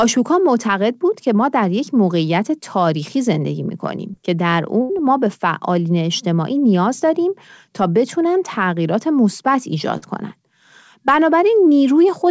آشوکا معتقد بود که ما در یک موقعیت تاریخی زندگی کنیم که در اون ما به فعالین اجتماعی نیاز داریم تا بتونن تغییرات مثبت ایجاد کنند. بنابراین نیروی